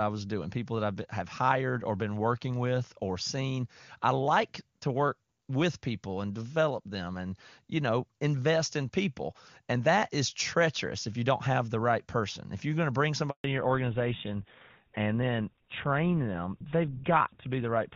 I was doing, people that I have hired or been working with or seen. I like to work with people and develop them and you know invest in people and that is treacherous if you don't have the right person if you're going to bring somebody in your organization and then train them, they've got to be the right